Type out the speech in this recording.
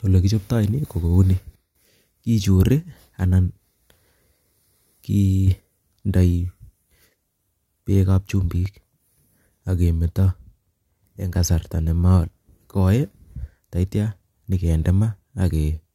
Olee kii chobtoo nii ko kouni kiichurii anan kii ndoi beek ab chumbik akemeto eng kasarta nemakoi ndaitya kende maa